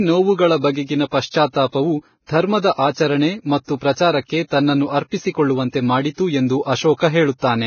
ನೋವುಗಳ ಬಗೆಗಿನ ಪಶ್ಚಾತ್ತಾಪವು ಧರ್ಮದ ಆಚರಣೆ ಮತ್ತು ಪ್ರಚಾರಕ್ಕೆ ತನ್ನನ್ನು ಅರ್ಪಿಸಿಕೊಳ್ಳುವಂತೆ ಮಾಡಿತು ಎಂದು ಅಶೋಕ ಹೇಳುತ್ತಾನೆ.